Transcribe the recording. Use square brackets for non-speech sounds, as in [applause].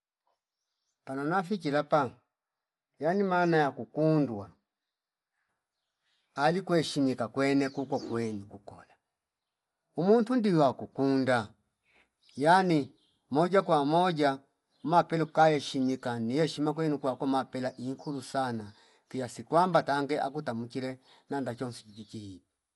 Panona fichi lapamu yani maana ya kukuundwa ali kuheshimika kwene kuko [noise] kwene kukola umuntu ndizwa kukunda yani moja kwa moja mapelu kaeshimi kane yeshima kweilu kwako mapela inkulu sana kiasi kwamba tange aku tamchile nanda chosni kichichi ipe